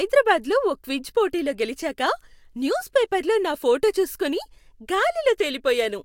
హైదరాబాద్లో ఓ క్విజ్ పోటీలో గెలిచాక, న్యూస్ పేపర్లో నా ఫోటో చూసుకుని గాలిలో తేలిపోయాను!.